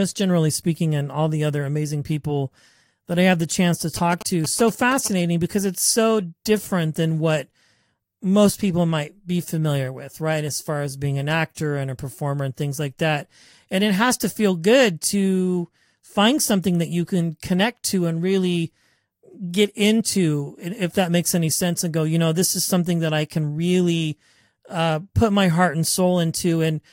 just generally speaking, and all the other amazing people that I have the chance to talk to, so fascinating because it's so different than what most people might be familiar with, right? As far as being an actor and a performer and things like that. And it has to feel good to find something that you can connect to and really get into, if that makes any sense, and go, you know, this is something that I can really uh, put my heart and soul into and